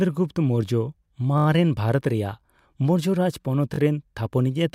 ᱪᱚᱱᱫᱨᱚᱜᱩᱯᱛᱚ ᱢᱳᱨᱡᱚ ᱢᱟᱨᱮᱱ ᱵᱷᱟᱨᱚᱛ ᱨᱮᱭᱟᱜ ᱢᱳᱨᱡᱚ ᱨᱟᱡᱽ ᱯᱚᱱᱚᱛ ᱨᱮᱱ ᱛᱷᱟᱯᱚᱱᱤᱡᱽ ᱮ